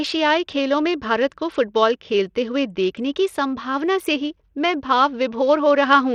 एशियाई खेलों में भारत को फुटबॉल खेलते हुए देखने की संभावना से ही मैं भाव विभोर हो रहा